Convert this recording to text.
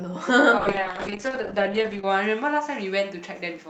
orh ya okay so the the near Vivo one I remember last time we went to check them